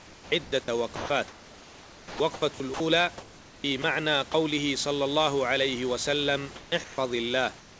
عده وقفات الوقفه الاولى في معنى قوله صلى الله عليه وسلم احفظ الله